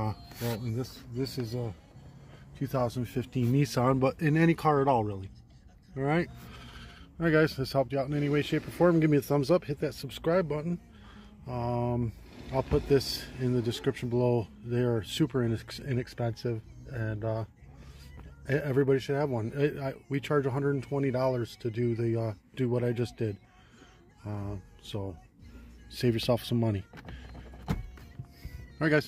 uh, well, this this is a 2015 Nissan, but in any car at all, really. All right. All right, guys. This helped you out in any way, shape, or form. Give me a thumbs up. Hit that subscribe button. Um, I'll put this in the description below. They are super inex inexpensive and. Uh, everybody should have one. I, we charge $120 to do the uh, do what I just did. Uh, so save yourself some money. All right, guys.